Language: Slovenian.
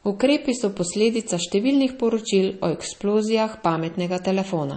Ukrepi so posledica številnih poročil o eksplozijah pametnega telefona.